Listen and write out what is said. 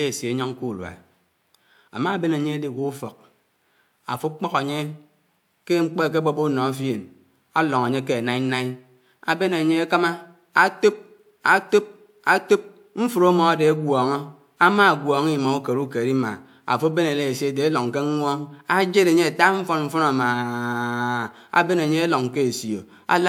ékesi áñyóñ kùlùá, ámábén ányé ádigwó úfók, áfò kpók ányé ké mkpó éké bóbó ùnó fíén álóñ ányé ké ánáí-náí ábén ányé ákámá átób átób átób mfùró ámó ádé ágwóñó, ámá gwóñó ímá ùkéd ùkéd ímá, áfó ábén élésí ádé ákóñ ke ñwóñ, áléd áttá mfón mfón ámááááá, ábéñ ányé áloñ k’ésió álád